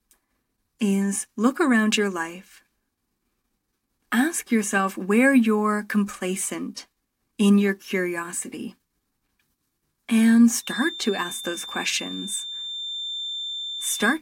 is look around your life. Ask yourself where you're complacent in your curiosity. And start to ask those questions. Start